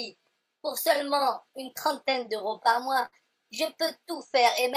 pour seulement une trentaine d'euros par mois, je peux tout faire et